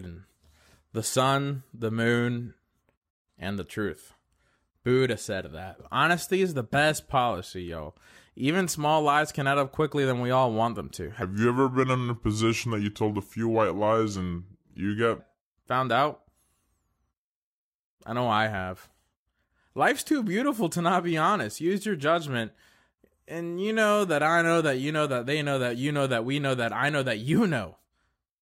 hidden the sun, the moon, and the truth. Buddha said that. Honesty is the best policy, yo. Even small lies can add up quickly than we all want them to. Have you ever been in a position that you told a few white lies and you get found out? I know I have. Life's too beautiful to not be honest. Use your judgment. And you know that I know that you know that they know that you know that we know that I know that you know